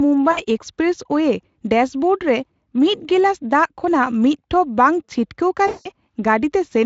expressway dashboard ᱨᱮ ᱢᱤᱫ glass ᱫᱟᱜ ᱠᱷᱚᱱᱟᱜ ᱢᱤᱫ ᱴᱷᱚᱯ ᱵᱟᱝ ᱪᱷᱤᱴᱠᱟᱹᱣ ᱠᱟᱛᱮ ᱜᱟᱹᱰᱤᱛᱮ